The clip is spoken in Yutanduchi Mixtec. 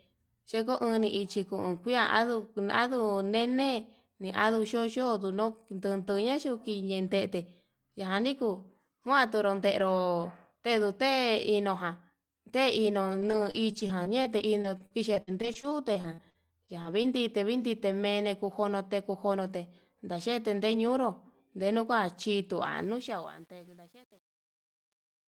cheko ichin kundia, aduu andunene andu yoyo nduduña ndakuntiñe ndete yani kuu kuan nduru tenró tedute inoján tee ito nunduchi nayee te ino jan te ino nuu ichi jan ñee te ino inde tindexhu, ndute jan yan ndetite ndetite mene kojono teko'o jonte ndaxheite ndei ñuuru ndenujuan chí nguanu ndajane nacha xhete ndikuani kuu.